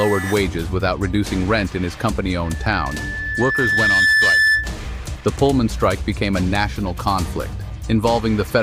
lowered wages without reducing rent in his company-owned town, workers went on strike. The Pullman strike became a national conflict, involving the federal